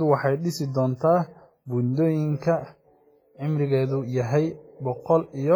waxay dhisi doontaa buundooyin cimrigeedu yahay boqol iyo